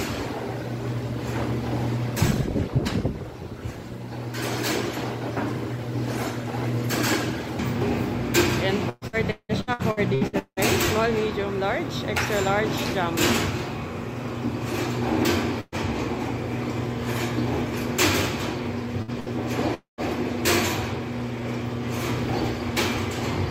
po, sorted na siya according sa size. Small, medium, large, extra large, jumbo.